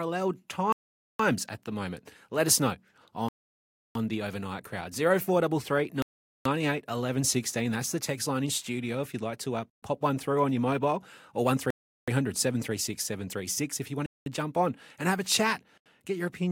times at the moment? Let us know on the overnight crowd. 0433 98 11 16. That's the text line in studio if you'd like to uh, pop one through on your mobile or 1300 736 736 if you want to jump on and have a chat. Get your opinions